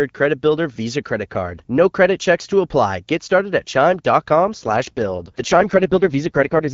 Credit Builder Visa Credit Card. No credit checks to apply. Get started at chime.com slash build. The Chime Credit Builder Visa Credit Card is